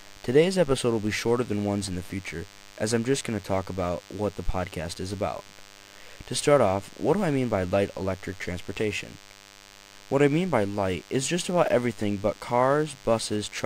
Today's episode will be shorter than ones in the future, as I'm just going to talk about what the podcast is about. To start off, what do I mean by light electric transportation? What I mean by light is just about everything but cars, buses,